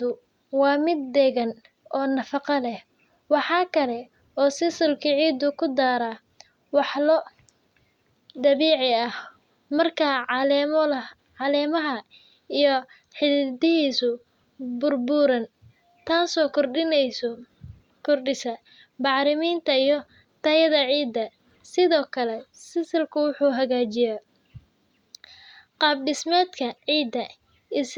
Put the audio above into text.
waa mid deggan oo nafaqo leh. Waxa kale oo sisalku ciidda ku daraa walxo dabiici ah marka caleemaha iyo xididdadiisu burburaan, taas oo kordhisa bacriminta iyo tayada ciidda. Sidoo kale, sisalku wuxuu hagaajiyaa qaab-dhismeedka ciidda,